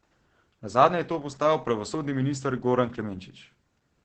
Nazadnje je to postal pravosodni minister Goran Klemenčič.